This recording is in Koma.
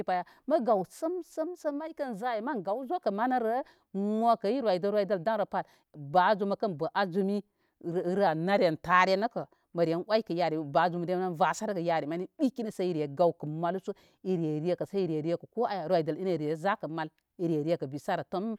pa ya mə gaw səm səm sə may kən za ay mən gaw zokə manirə mokə i roydə roydəl damrə pa ay ba zum məkən bə azumi rə aanre tare nəkə məre re oykə yari ba zum reni ren vasəgə yari mani mani ɓikini sə ire gawkə malu sə ire reƙasə ire ko aya roydəl ini re zakə mal ire rekə bisara